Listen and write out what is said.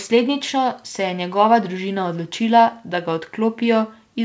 Posledično se je njegova družina odločila, da ga odklopijo